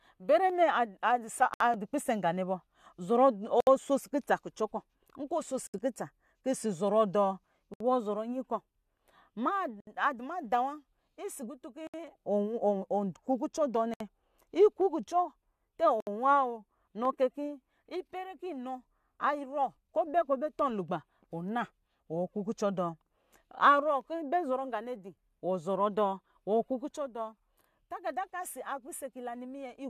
Bɛrɛ mɛ a- ad- adɔ pisɛ nga nɛ bɔ ɔ sho si kutsa kucɔ kɔ nkɔ osho si kutsa ka zɔrɔ dɔɔ wɔ zɔrɔ nyi kɔ aduma dawa isi kutun kɔ ɔ kuku cɔ dɔɔ nɛ ikukucɔ tɛ ɔnwa woo nɔ kɛkɔ ipɛrɛ kɔ inɔ arɔ kɔ ɔ bɛ zɔrɔ nqa din wɔ zɔrɔ dɔɔ wɔ kuku cɔ dɔɔ tagada kasi apisɛ kɔ la ni miyɔ